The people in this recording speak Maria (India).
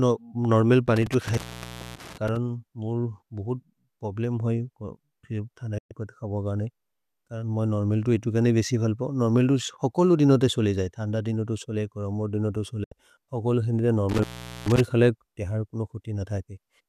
नोर्मल् पानि करन् मोर् बहुत् प्रोब्लेम् होइ फिर् थन्द खते। खपओ गाने करन् मोइ नोर्मल् तु इतुकने बेसि फल्पओ नोर्मल् तु हकलो दिनोते सोले जये थन्द दिनोते। सोले करमोर् दिनोते सोले हकलो सिन्दिरे नोर्मल् खले देहर् कुन खोति न थैते